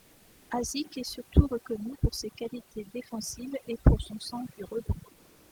Asik est surtout reconnu pour ses qualités défensives et pour son sens du rebond.